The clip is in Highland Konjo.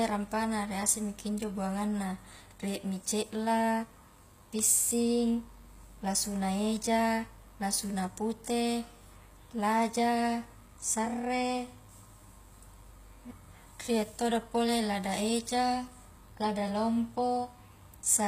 rampana rie ase mi kinjo buanganna, riemi cela, pissing, lasuna eja, lasuna pute, laja, sarre, rie todo pole lada eja, lada lompo,